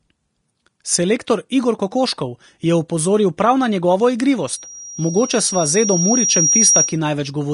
Selektor Igor Kokoškov je opozoril prav na njegovo igrivost: "Mogoče sva z Edom Murićem tista, ki največ